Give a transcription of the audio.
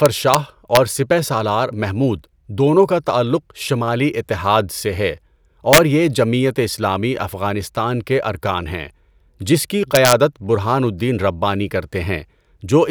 شاہ اور سپہ سالار محمود دونوں کا تعلق 'شمالی اتحاد' سے ہے اور یہ جمعیت اسلامی افغانستان کے ارکان ہیں جس کی قیادت برہان الدین ربانی کرتے ہیں جو